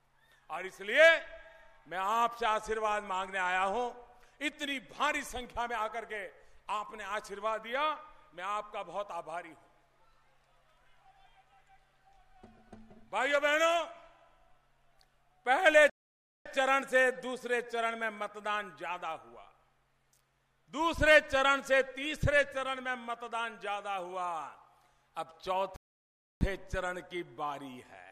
भाइयों और इसलिए मैं आपसे आशीर्वाद मांगने आया हूं इतनी भारी संख्या में आकर के आपने आशीर्वाद दिया मैं आपका बहुत आभारी हूं भाइयों बहनों पहले चरण से दूसरे चरण में मतदान ज्यादा हुआ दूसरे चरण से तीसरे चरण में मतदान ज्यादा हुआ अब चौथे चरण की बारी है